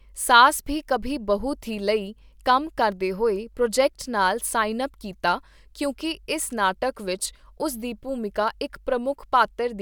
ਸਾਸ ਭੀ ਕਭੀ ਬਹੂ ਥੀ ਲਈ ਕੰਮ ਕਰਦੇ ਹੋਏ ਪ੍ਰੋਜੈਕਟ ਨਾਲ ਸਾਈਨ ਅਪ ਕੀਤਾ, ਕਿਉਂਕਿ ਇਸ ਨਾਟਕ ਵਿੱਚ ਉਸ ਦੀ ਭੂਮਿਕਾ ਇੱਕ ਪ੍ਰਮੁੱਖ ਪਾਤਰ ਦੀ